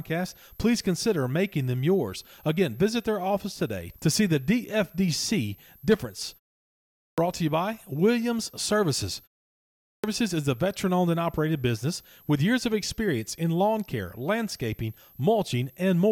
podcast. Please consider making them yours. Again, visit their office today to see the DFDC difference. brought to you by Williams Services. Services is a veteran owned and operated business with years of experience in lawn care, landscaping, mulching, and